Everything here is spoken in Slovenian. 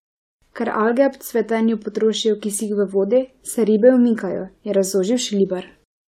Ker alge ob cvetenju potrošijo kisik v vodi, se ribe umikajo, je razložil Šlibar.